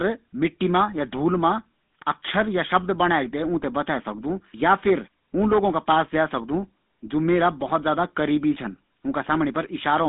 मिट्टी मा या धूल मा अक्षर या शब्द बणेक ऊँ थें बते सकदु। या फिर ऊँ लोगों का पास जै सकदु जु मेरा बहुत ज्यादा करीबी छन। ऊंका समणी